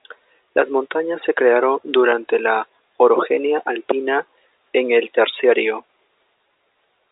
Las montañas se crearon durante la Orogenia alpina en el Terciario.